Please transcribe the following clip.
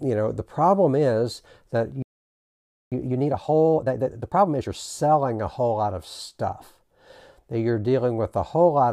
you know the problem is that you, you need a whole that, that the problem is you're selling a whole lot of stuff that you're dealing with a whole lot